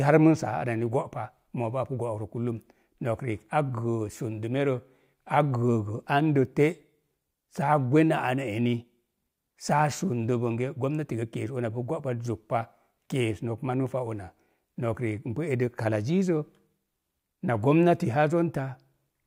anani go'pa, mooboo apu go'okrə. Nok riik a gəə sundumerə, a gaə ga andə te’ saa gweno ana eni, saa sundə bonge, gomnati gə kees nok ona. Nok riik npu edək kala ziizə, na gomnati gaa,